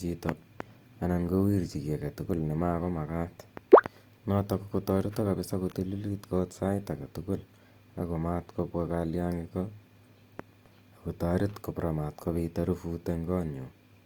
chito anan kowirchi ki age tugul ne mako makat notok kotareta kapixsa kotililit koot sait age tugul ako matkopwa kaiang'ik ko ako taret kora matkopit harufut eng' kootnyu.